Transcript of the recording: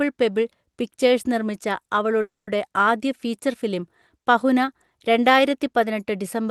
pebble Pictures നിർമ്മിച്ച അവളുടെ ആദ്യ ഫീച്ചർ ഫിലിം 'പഹുന' രണ്ടായിരത്തിപതിനെട്ട് ഡിസംബറിൽ